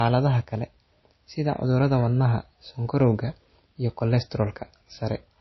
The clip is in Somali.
xaaladaha kale, sida cudurrada wadnaha, sonkorowga, iyo kolestaroolka sare.